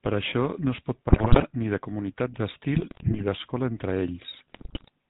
Per això no es pot parlar ni de comunitat d'estil ni d'escola entre ells.